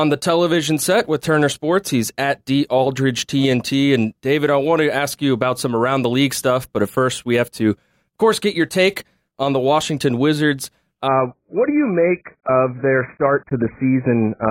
the television set with Turner Sports. He's at D Aldridge TNT. And David, I want to ask you about some around the league stuff, but at first we have to, of course, get your take on the Washington Wizards. Uh, what do you make of their start to the season